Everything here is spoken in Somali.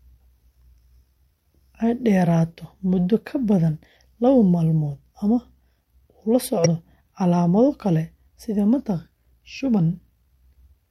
dheerato muddo ka badan laba maalmood ama uu la socdo calaamado kale sida matag, shuban,